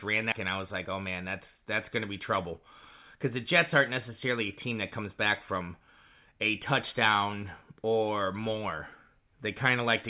ran that and I was like, oh man, that's that's going to be trouble because the Jets aren't necessarily a team that comes back from a touchdown or more. They kind of like to